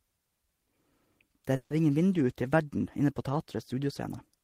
Det er ingen vindu ut til verden inne på teatrets studioscene.